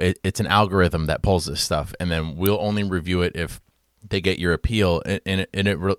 it, it's an algorithm that pulls this stuff and then we'll only review it if they get your appeal, and and it and it,